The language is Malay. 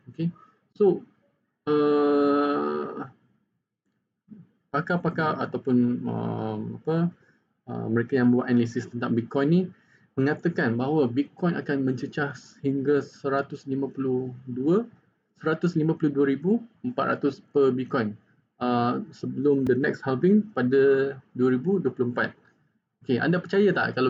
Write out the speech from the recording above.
okey so uh, pakar-pakar ataupun uh, apa uh, mereka yang buat analisis tentang bitcoin ni mengatakan bahawa bitcoin akan mencecah hingga 152 152,400 per Bitcoin uh, sebelum the next halving pada Okay, anda percaya tak kalau